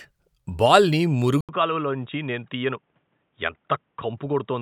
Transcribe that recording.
బాల్ని మురుగు కాలువ లోంచి నేను తియ్యను. ఎంత కంపు కొడుతోందో.